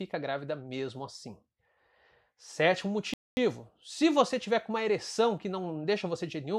fica grávida mesmo assim. Sétimo motivo: se você tiver com uma ereção que não deixa você de jeito nenhum,